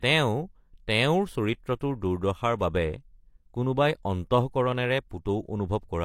তেওঁ তেওঁৰ চৰিত্ৰটোৰ দুৰ্দশাৰ বাবে কোনোবাই অন্তঃকৰণেৰে পুতৌ অনুভৱ